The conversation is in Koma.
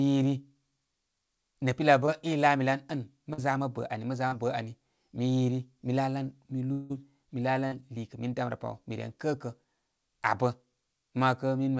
yiri nə' pilya bə i laa mi lan ən mə' za mə' bə' ani, mə za mə' bə ani. mi yiri mi laalan. Mi lūūlūn mi laalan liikə' min